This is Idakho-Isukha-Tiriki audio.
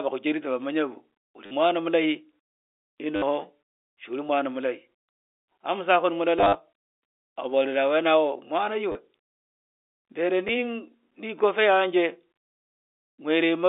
bakhusheritsie bamanye uli mwana mulahi anoho tsi uli mwana mulahi aah musakhulu mulalaabola hene aho mwana iwe ndere ne ikofia yanje mwere